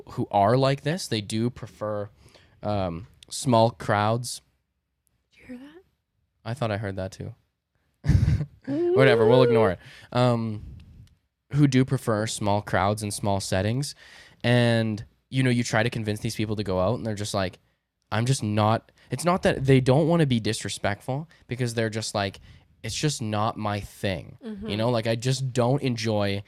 who are like this. They do prefer um, small crowds. Did you hear that? I thought I heard that too. Whatever, we'll ignore it. Um, who do prefer small crowds and small settings, and you know, you try to convince these people to go out and they're just like, I'm just not. It's not that they don't want to be disrespectful because they're just like, it's just not my thing. Mm-hmm. You know, like I just don't enjoy,